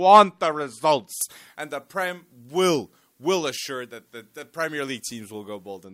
want the results, and the Prem will will assure that the, the Premier League teams will go bold in